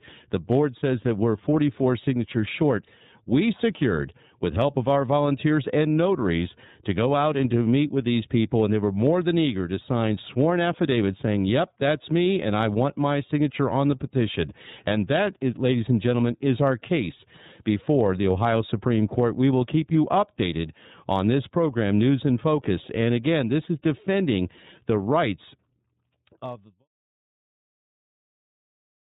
The board says that we're 44 signatures short. We secured, with help of our volunteers and notaries, to go out and to meet with these people, and they were more than eager to sign sworn affidavits saying, Yep, that's me, and I want my signature on the petition. And that is, ladies and gentlemen, is our case before the Ohio Supreme Court. We will keep you updated on this program, News and Focus. And again, this is defending the rights of the voters in the state of Ohio the right of referendum.